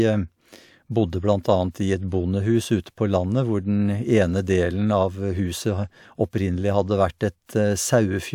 bodde blant annet i et bondehus ute på landet hvor den ene delen av huset ha opprinnelig hadde vært et sauefjøs.